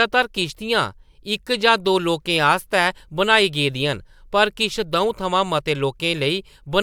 ज्यादातर किश्तियां इक जां दो लोकें आस्तै बनाई गेदियां न, पर किश द'ऊं थमां मते लोकें लेई